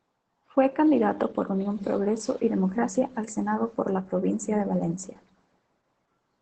Fue candidato por Unión Progreso y Democracia al Senado por la provincia de Valencia.